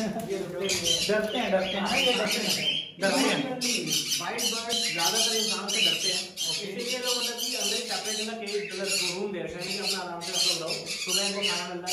तो डरते हैं डरते हैं हाँ, डरते हैं डरते हैं वाइट बर्ड ज़्यादातर इंसानों से डरते हैं रूम दे रखा है कि अपना आराम से आप लोग रहो सुबह इनको खाना मिलता